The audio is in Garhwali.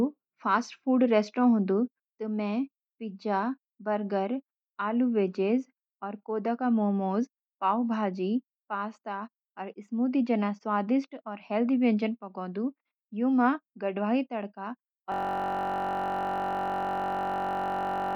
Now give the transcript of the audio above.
फ़ास्ट फ़ूड रेस्त्रां ह्वेदु त म पिज़्ज़ा, बर्गर, आलू वेजेज, कूदा का मोमो, पावभाजी, पास्ता अर स्मूदी जन स्वादिष्ट और हेल्दी व्यंजन पकुंदू। इनम गढ़वाली तड़का परोसदु